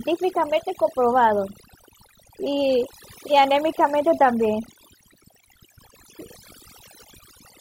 Científicamente comprobado y, y anémicamente también. Sí.